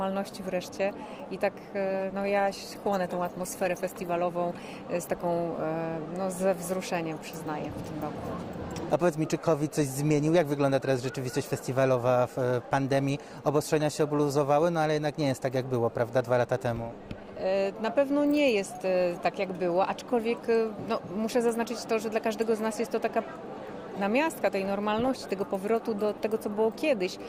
normalności wreszcie i tak e, no, ja chłonę tą atmosferę festiwalową e, z taką, no, ze wzruszeniem przyznaję w tym roku. A powiedz mi, czy COVID coś zmienił? Jak wygląda teraz rzeczywistość festiwalowa w pandemii? Obostrzenia się obluzowały, no ale jednak nie jest tak, jak było, prawda, dwa lata temu. E, na pewno nie jest e, tak, jak było, aczkolwiek e, no, muszę zaznaczyć to, że dla każdego z nas jest to taka namiastka tej normalności, tego powrotu do tego, co było kiedyś.